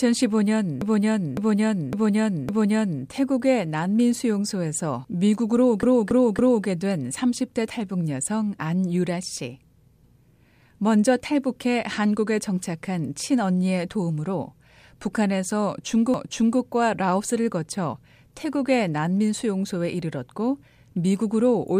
2015년 태국의 난민 수용소에서 미국으로 오게 된 30대 탈북 여성 안유라 씨. 먼저 탈북해 한국에 정착한 친언니의 도움으로 북한에서 중국과 라오스를 거쳐 태국의 난민 수용소에 이르렀고 미국으로 올